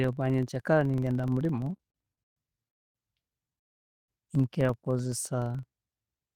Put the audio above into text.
bwa nyenkya kara ningenda hamurimo, nkira kukozesa